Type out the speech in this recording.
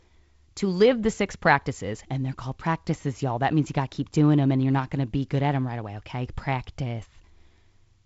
to live the six practices, and they're called practices, y'all. That means you got to keep doing them and you're not going to be good at them right away, okay? Practice.